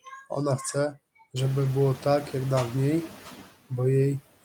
Ona chce, żeby było tak, jak dawniej, bo jej